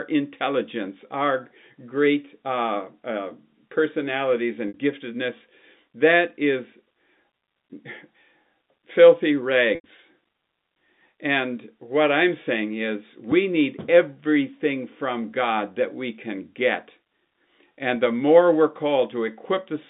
intelligence, our great uh, uh, personalities and giftedness that is filthy rags. And what I'm saying is, we need everything from God that we can get. And the more we're called to equip the